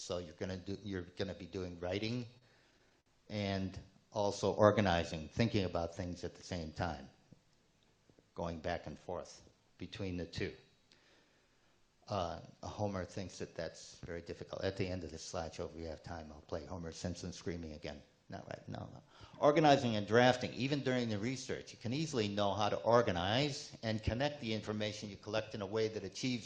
So you're gonna do, you're gonna be doing writing and also organizing, thinking about things at the same time, going back and forth between the two. Uh, Homer thinks that that's very difficult. At the end of this slideshow, if we have time, I'll play Homer Simpson screaming again. Not right, no, no. Organizing and drafting, even during the research, you can easily know how to organize and connect the information you collect in a way that achieves